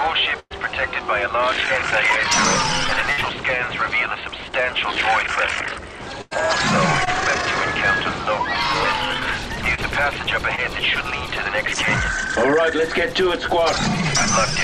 core ship is protected by a large anti-air turret, and initial scans reveal a substantial droid presence. Also, expect to encounter local a passage up ahead that should lead to the next canyon. All right, let's get to it, squad. Good luck,